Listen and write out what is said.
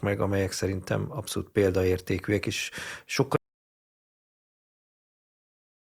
meg, amelyek szerintem abszolút példaértékűek, és sokkal